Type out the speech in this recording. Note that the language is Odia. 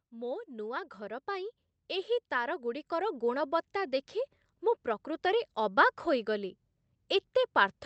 ମୋ ନୂଆ ଘର ପାଇଁ ଏହି ତାରଗୁଡ଼ିକର ଗୁଣବତ୍ତା ଦେଖି ମୁଁ ପ୍ରକୃତରେ ଅବାକ୍ ହୋଇଗଲି। ଏତେ ପାର୍ଥକ୍ୟ